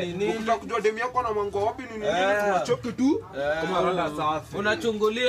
eh. nini kujua demu yako na mwango wapi ni nini eh. tunachoki tu kama rada safi unachungulia